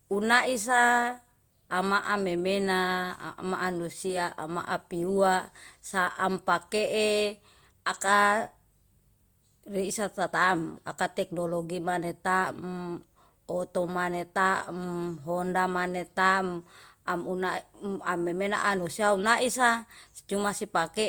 Unai sa ama amemena, ama manusia, ama apua saampake e aka reisa tatam. Akak teknologi mane taem, oto mane taem, honda mane taem. Am una amemena anusai naisa cuma sipakee